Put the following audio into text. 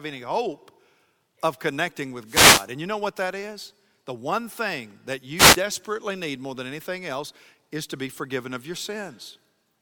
any hope of connecting with God. And you know what that is? The one thing that you desperately need more than anything else is to be forgiven of your sins.